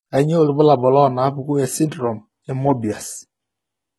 Kainyio irbulabul onaapuku esindirom eMoebius?